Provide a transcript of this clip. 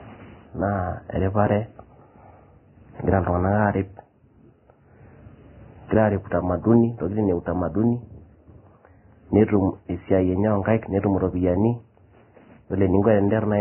naa eripare, egira iltung'anak aarip intokiti eutamaduni, netum esiai enye oo inkaik netum iropiyiani. Ore ninko peee